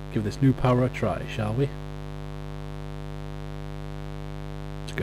Give this new power a try, shall we? Let's